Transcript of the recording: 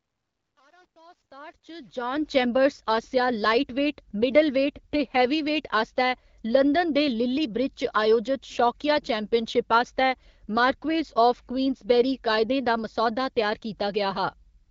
ठारां सौ सताठ च, जान चेम्बर्स आसेआ लाइटवेट, मिडलवेट ते हैवीवेट आस्तै लंदन दे लिल्ली ब्रिज च आयोजित शौकिया चैंपियनशिप आस्तै मार्क्वेस आफ क्वींसबेरी कायदें दा मसौदा त्यार कीता गेआ हा।